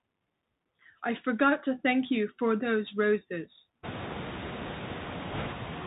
I forgot to thank you for those roses.